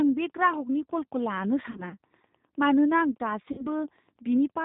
आं बे ग्राहकनि कलखौ लानो साना, मानोना आं दासिमबो बिनि